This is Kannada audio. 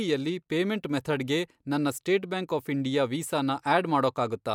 ಸ್ವಿಗ್ಗಿಯಲ್ಲಿ ಪೇಮೆಂಟ್ ಮೆಥಡ್ಗೆ ನನ್ನ ಸ್ಟೇಟ್ ಬ್ಯಾಂಕ್ ಆಫ್ ಇಂಡಿಯಾ ವೀಸಾನ ಆ್ಯಡ್ ಮಾಡೋಕ್ಕಾಗುತ್ತಾ